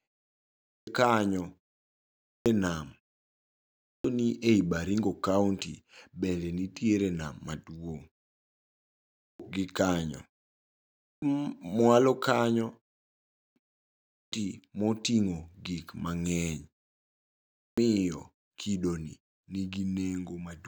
kanyo nam manyisoni ei Baringo county bende nitiere nam maduong'. gi kanyo mwalo kanyo county moting'o gikmang'eny emomiyo kidoni nigi nengo